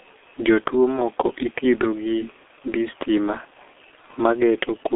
Jotuo moko ithiedho gi mbii stima ma geto